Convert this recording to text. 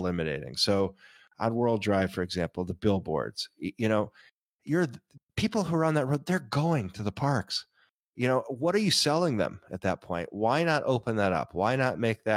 eliminating. So on World Drive, for example, the billboards, you know, you're people who are on that road, they're going to the parks. You know, what are you selling them at that point? Why not open that up? Why not make